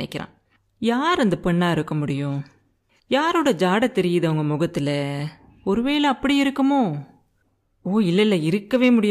நினைக்கிறான் யார் அந்த பெண்ணாக இருக்க முடியும் யாரோட ஜாடை தெரியுது அவங்க முகத்தில் ஒருவேளை அப்படி இருக்குமோ ஓ இல்லை இல்லை இருக்கவே